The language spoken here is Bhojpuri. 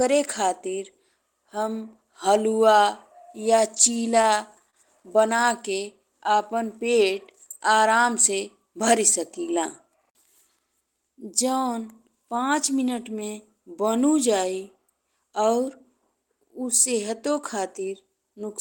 ओकरे खातिर हम हलुआ या चीला बना के अपन पेट आराम से भरी सकिला। जऊन पाँच मिनट में बनु जाइ और उ सहतो खातिन